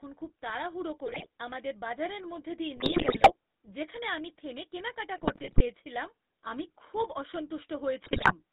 খুব তাড়াহুড়ো করে আমাদের বাজারের মধ্যে দিয়ে নিয়ে গেল যেখানে আমি থেমে কেনাকাটা করতে চেয়েছিলাম, আমি খুব অসন্তুষ্ট হয়েছিলাম।